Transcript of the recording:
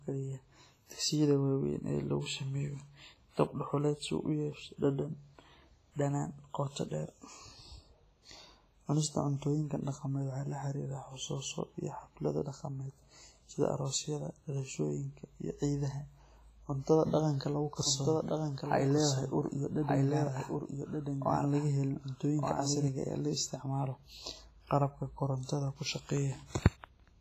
kariyaa digsiyada waaweyn ee lagu sameeyo dab dhuxuleed si uu u yeesho dhadhan dhadhan qoto dheer. Cunista cuntooyinkan dhaqameed waxay la xiriirtaa xasuuso iyo xaflado dhaqameed sida aroosyada, dhalashooyinka, iyo ciidaha. Cuntada dhaqanka lagu karsado waxa ay leedahay ur iyo dhadhan gaar ah oo aan laga helin cuntooyinka casriga ah ee la isticmaalo qalabka korontada ku shaqeeya.